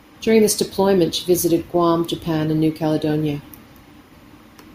During this deployment, she visited Guam, Japan, and New Caledonia.